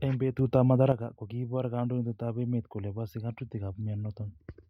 En petut ap Madaraka ko kiipor Kondoindet ap emet kole pose ng'otutik ap mionoton.